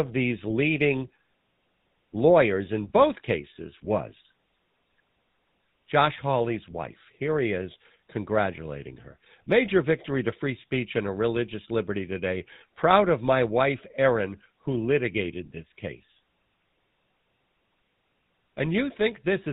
of these leading lawyers in both cases was? Josh Hawley's wife. Here he is congratulating her. Major victory to free speech and a religious liberty today. Proud of my wife, Erin, who litigated this case. And you think this